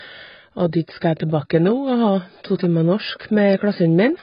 Og dit skal jeg tilbake nå og ha to timer norsk med klassen min.